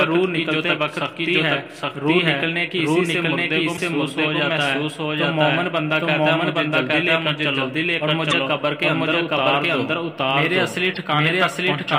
रूह निकलते वक्त की जो तक सख्ती है रूह निकलने की इसी से मुर्दे को महसूस हो जाता है तो मोमन बंदा कहता है मुझे जल्दी लेकर चलो और मुझे कब्र के अंदर उतार दो मेरे असली ठिकाने तक पहुंचा